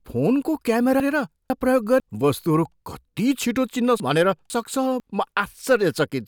फोनको क्यामेरा प्रयोग गरेर वस्तुहरू कति छिटो चिन्न सक्छ भनेर म आश्चर्यचकित